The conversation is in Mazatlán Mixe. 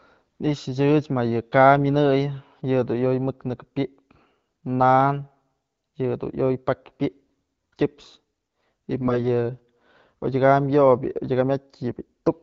i'ixëch ëch më yë ka'a mynëyën, yë dun yoyë mëk nëkë pyëp, na'an yë dun pakyë pyëp tyëpxë, y mayë odyëkam yobyë odyëkamyat yë bi'i tu'uk